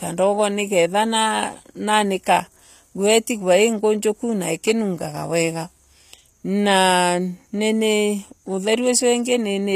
kadogo ana nanika nwa itigwe ingunjuko na ikinungaga wega. Uthere usio wingi